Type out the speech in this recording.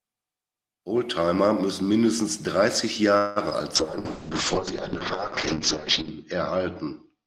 Oldtimer müssen mindestens dreißig Jahre alt sein, bevor sie ein H-Kennzeichen erhalten.